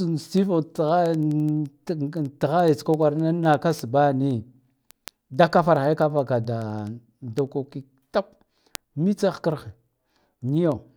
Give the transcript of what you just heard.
tsif ta hayya anta hayya tska naka sbba ni da katarhe kata ka da dokoki mits hkarɗ niyo